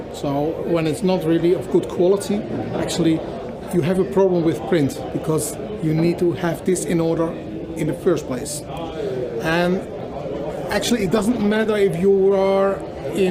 So when it's not really of good quality, actually you have a problem with print because you need to have this in order in the first place. And actually it doesn't matter if you are in